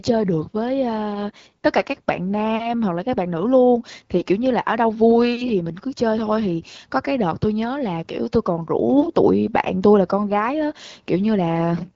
chơi được với ờ, tất cả các bạn nam hoặc là các bạn nữ luôn thì kiểu như là ở đâu vui thì mình cứ chơi thôi thì có cái đợt tôi nhớ là kiểu tôi còn rủ tụi bạn tôi là con gái á kiểu như là